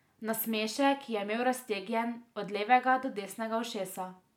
Nasmešek je imel raztegnjen od levega do desnega ušesa.